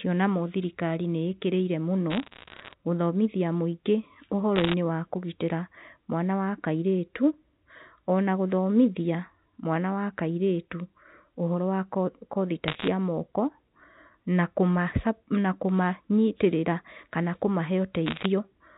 namo thirikari nĩikĩrĩire mũno, gũthomithia mũingĩ ũhoroinĩ wa kũgitĩra mwana wa kairĩtu, ona gũthomithia mwana wa kairĩtu ũhoro wa kothi ta cia moko, na kũma na kũma nyitĩrĩra kana kũmahe ũteithio